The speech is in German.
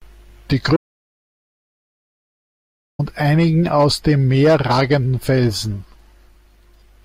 Die Gruppe und einigen aus dem Meer ragenden Felsen.